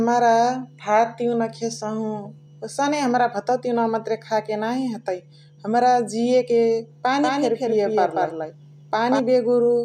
हमरा भात तिउना खेसहु ओसने हमरा भात तिउना मतरे खाके नाही हतइ । हमरा जियके पानी फेरी पिय पर्लइ । पानी बेगुरु